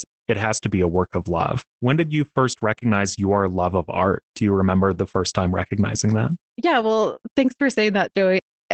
it has to be a work of love. When did you first recognize your love of art? Do you remember the first time recognizing that? Yeah, well, thanks for saying that, Joey.